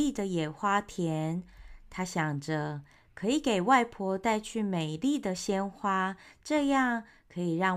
的野花田，她想着可以给外婆带去美丽的鲜花，这样可以让